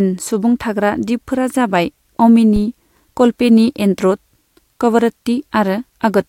सुंबुं थाग्रा दिपफोरा जाबाय अमिनि, कल्पेनि एन्ड्रोट, कवरत्ति आरो अगत्ति।